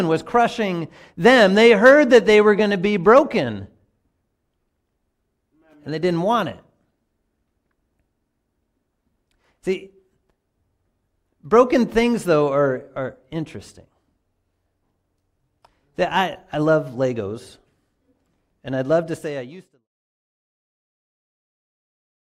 was crushing them. They heard that they were going to be broken. And they didn't want it. See, broken things, though, are, are interesting. I, I love Legos, and I'd love to say I used to love Legos, but no, I